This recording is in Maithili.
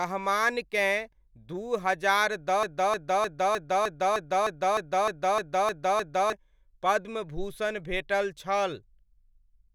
रहमानकेँ दू हजार दसमे पद्मभूषण भेटल छल।